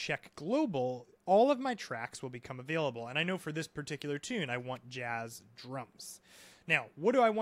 check global, all of my tracks will become available. And I know for this particular tune, I want jazz drums. Now, what do I want